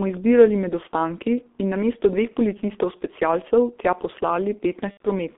izbirali med ostanki in namesto dveh policistov specialcev, tja poslali petnajst prometnikov.